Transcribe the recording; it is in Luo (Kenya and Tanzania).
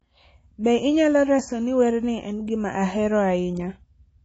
Be inyalo reso ni werni en gima ahero ahinya